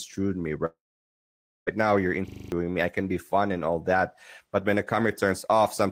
me, right? right now, you're interviewing me. I can be fun and all that, but when the camera turns off, sometimes